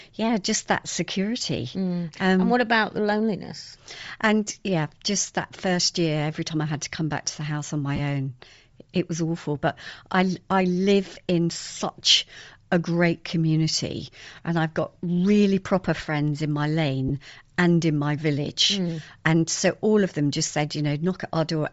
yeah, just that security. Mm. Um, and what about the loneliness? And yeah, just that first year, every time I had to come back to the house on my own, it was awful. But I, I live in such a great community and I've got really proper friends in my lane and in my village. Mm. And so all of them just said, you know, knock at our door